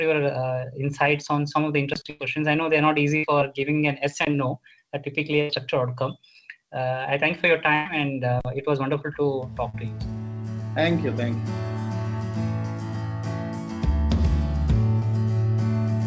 your insights on some of the interesting questions. I know they're not easy for giving an yes and no, typically a structured outcome. I thank for your time, and it was wonderful to talk to you. Thank you. Thank you.